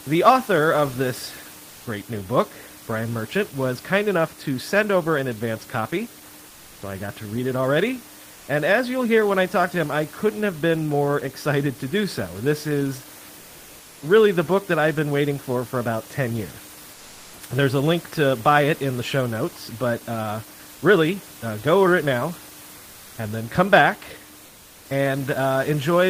The author of this great new book, Brian Merchant, was kind enough to send over an advance copy. So I got to read it already. And as you'll hear when I talk to him, I couldn't have been more excited to do so. This is really the book that I've been waiting for for about 10 years. There's a link to buy it in the show notes, but uh, really, uh, go order it now and then come back and uh, enjoy